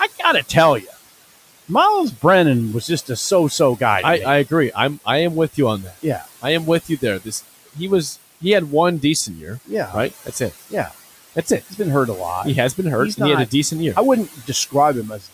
I got to tell you, Myles Brennan was just a so-so guy. I, I, agree. I'm I am with you on that. Yeah, I am with you there. This he was he had one decent year. Yeah. Right? That's it. Yeah. That's it. He's been hurt a lot. He has been hurt He's and not, he had a decent year. I wouldn't describe him as